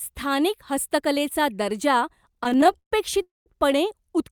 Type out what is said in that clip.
स्थानिक हस्तकलेचा दर्जा अनपेक्षितपणे